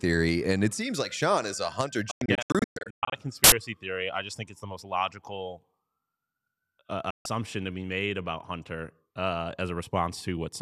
theory, and it seems like Sean is a Hunter Jr. Again, truther. Not a conspiracy theory. I just think it's the most logical uh, assumption to be made about Hunter uh, as a response to what